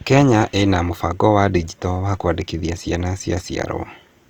Kenya ina mũbango wa ndigito wa kũandĩkithia ciana cia ciarwo.